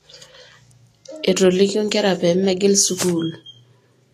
etolikio ikera pee megil skul